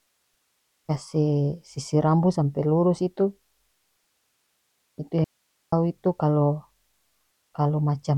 kase sisir rambu sampe lurus itu itu tau itu kalo kalo macam